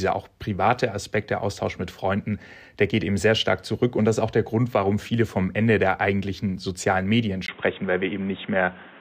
dieser auch private Aspekt, der Austausch mit Freunden, der geht eben sehr stark zurück. Und das ist auch der Grund, warum viele vom Ende der eigentlichen sozialen Medien sprechen, weil wir eben nicht mehr